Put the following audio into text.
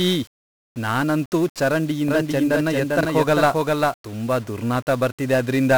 ನಾನಂತೂ ಚರಂಡಿಯಿಂದ ಚೆಂಡನ್ನ ಎತ್ತಕ್ಹೋಗಲ್ಲ. ತುಂಬಾ ದುರ್ನಾತ ಬರ್ತಿದೆ ಅದ್ರಿಂದ.